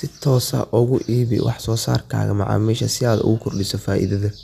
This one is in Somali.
Si toos ah uga iibi wax soo saarkaaga macaamiisha si aad u kordhiso faa'iidada